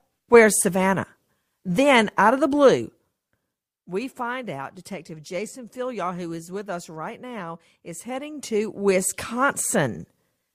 where's Savannah? Then, out of the blue, we find out Detective Jason Filial, who is with us right now, is heading to Wisconsin